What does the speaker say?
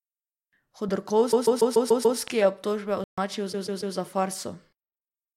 Hodorkovski je obtožbe označil za farso.